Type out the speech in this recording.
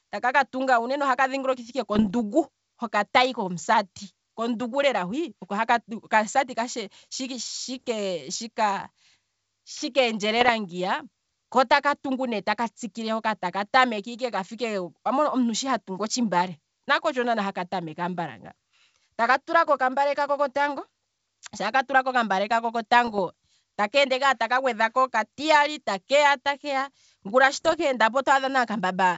taka ka tunga, uunene ohaka dhingolokitha ike kondungu hoka tayi komusati, kondungu lela hwii, okamusati shike shike shikeeee keendjelela ngiya, kootaka tungu ne taka tsikile ngiya kafa ike taka, taka tamekeike ngiya, owamona omuntu shi hatungu otshimbale, nako otsho naana haka tameke ike ambala ngaa, taka tulako okambale kako kotango sha ka tulako okambale kako kotango taka ende ngaa taka gwe dhako okatiyali, takeya takeya ngula shito keendapo otwaadha nale okambamba